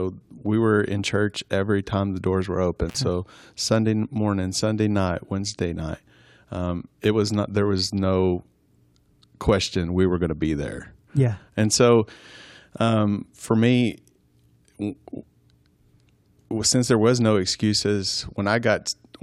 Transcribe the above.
know we were in church every time the doors were open so sunday morning sunday night wednesday night um, it was not there was no question we were going to be there yeah and so um, for me w- since there was no excuses when I got